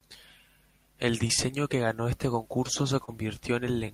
El diseño que ganó este concurso se convirtió en el